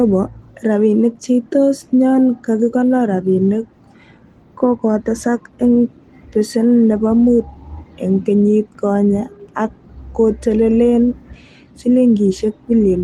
robo, rabinik cheitos yon kakikonor rabinik ko kotesak en pasen nebo mut en kenyit konye ak kotelelen silingisiek bilionisiek